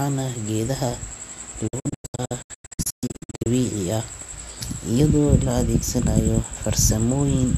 waxaana geedaha lagu dhaqaa si dabiici ah. Iyadoo la adeegsanaayo farsamooyin